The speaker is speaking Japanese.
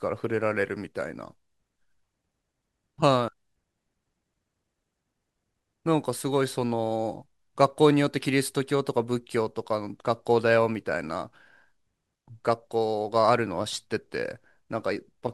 から触れられるみたいな。はい。なんかすごいその、学校によってキリスト教とか仏教とかの学校だよみたいな学校があるのは知ってて、なんか漠